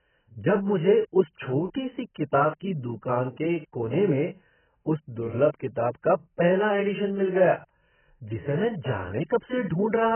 जब मुझे उस छोटी सी किताब की दूकान के एक कोने में उस दुर्लभ किताब का पहला एडिशन मिल गया जिसे मैं जाने कब से ढूंढ रहा